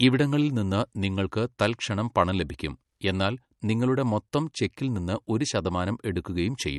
ഇവിടങ്ങളിൽ നിന്ന് നിങ്ങൾക്ക് തൽക്ഷണം പണം ലഭിക്കും, എന്നാൽ നിങ്ങളുടെ മൊത്തം ചെക്കിൽ നിന്ന് ഒരു ശതമാനം എടുക്കുകയും ചെയ്യും.